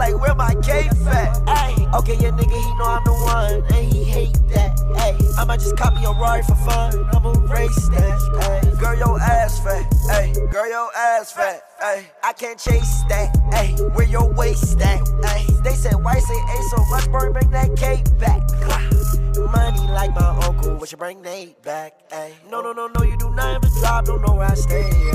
like where my cave at? Ayy, okay, yeah, nigga, he know I'm the one, and he hate that. Ayy, I might just copy your ride for fun, I'ma race that. Ayy, girl, your ass fat, ayy. I can't chase that, ayy. Where your waist at, ayy. They said, why say ayy so much, bro? Bring that cake back. Money like my uncle, what you bring Nate back, ayy. No, no, no, no, you do not have a job, don't know where I stay